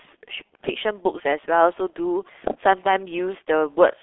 fiction book as well so do sometime use the words